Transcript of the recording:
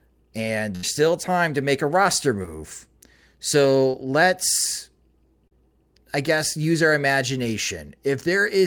and there's still time to make a roster move. So let's, I guess, use our imagination. If there is